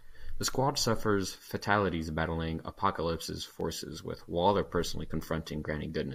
The Squad suffers fatalities battling Apokolips' forces, with Waller personally confronting Granny